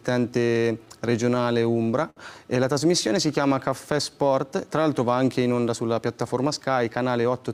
emittente regionale Umbra e la trasmissione si chiama Caffè Sport, tra l'altro va anche in onda sulla piattaforma Sky, canale